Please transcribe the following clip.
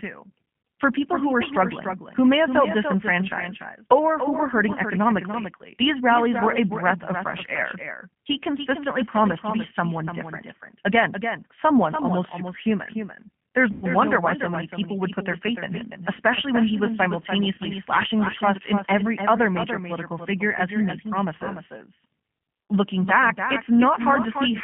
too. For people who were struggling, who may have felt disenfranchised, or who were hurting economically, these rallies were a breath of fresh air. He consistently promised to be someone different. Again, someone almost superhuman. There's wonder why so many people would put their faith in him, especially when he was simultaneously slashing the trust in every other major political figure as he made promises. Looking back, it's not hard to see